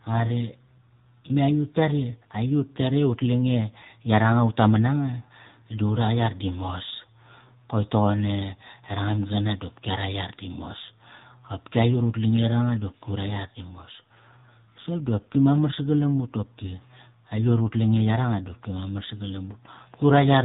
Are, me aiyut yare, aiyut yare ut lange yaranga ut taman nanga, di ura yar di mos. Koi toqon e, e rangamgi qana di ara yar di mos. Opki aiyut ut lange yaranga di ura yar di mos Soqop di mamar sagalam ut opki Aiyut ut lange yaranga dopki mamar sagalam ut. Opki ura yar